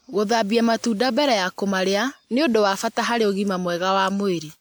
Gũthambia matunda mbere ya kũmarĩa nĩ ũndũ wa bata harĩ ũgima mwega wa mwĩrĩ.